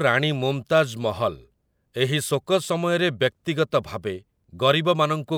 ରାଣୀ ମୁମ୍‌ତାଜ୍‌ ମହଲ୍ ଏହି ଶୋକ ସମୟରେ ବ୍ୟକ୍ତିଗତ ଭାବେ ଗରିବମାନଙ୍କୁ